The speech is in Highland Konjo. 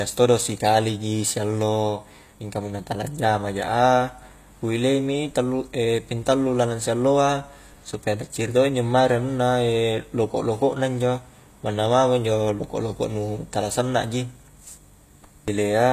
Biasa todo' sikali ji siallo mingka punna tala anjama ja a ku ilei mi tallu ping tallu lalang si alloa supaya lacciri to injo ammari anunna loko'-loko' na injo manna mamo injo loko'-loko' nu tala sanna ji ilea